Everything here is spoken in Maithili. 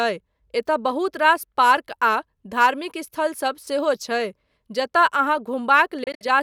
छै , एतय बहुत रास पार्क आ धार्मिक स्थलसब सेहो छै जतय अहाँ घुमबाक लेल जा